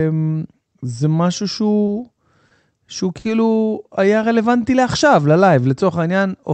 שזה משהו שהוא, שהוא כאילו היה רלוונטי לעכשיו, ללייב, לצורך העניין,